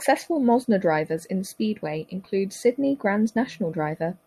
Successful Monza drivers in speedway include Sydney Grand National driver